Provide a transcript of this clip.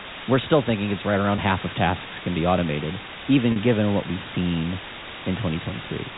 We're still thinking it's right around half of tasks can be automated, even given what we've seen in 2023.